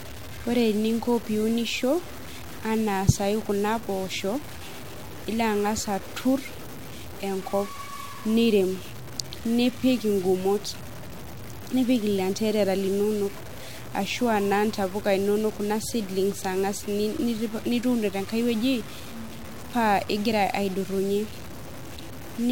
ore eninko piunisho anaa sai kuna poosho ilo ang'as aturr enkop nirem nipik ingumot nipik ilanterara ashua naa intapuka inonok kuna seedlings ang'as ni nituuno tenkae wueji paa igira aidurrunyie ni